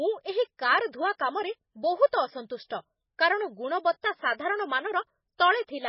ମୁଁ ଏହି କାର୍ ଧୁଆ କାମରେ ବହୁତ ଅସନ୍ତୁଷ୍ଟ, କାରଣ ଗୁଣବତ୍ତା ସାଧାରଣ ମାନର ତଳେ ଥିଲା।